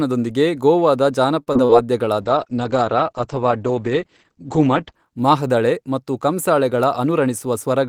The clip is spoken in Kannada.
ಪ್ರದರ್ಶನದೊಂದಿಗೆ ಗೋವಾದ ಜಾನಪದ ವಾದ್ಯಗಳಾದ ನಗಾರಾ ಅಥವಾ ಡೋಬೆ, ಘುಮಟ್, ಮಾಹ್ದಳೆ ಮತ್ತು ಕಂಸಾಳೆಗಳ ಅನುರಣಿಸುವ ಸ್ವರಗಳೂ